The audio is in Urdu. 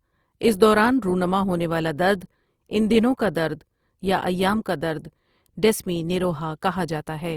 اس دوران رونما ہونے والا درد ان دنوں کادرد یا ایام کا درد ڈیسمینوریہا کہا جاتا ہے ۔